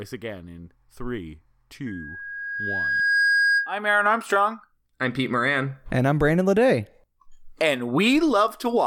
again in three, two, one. I'm Aaron Armstrong. I'm Pete Moran. And I'm Brandon Lede. And we love to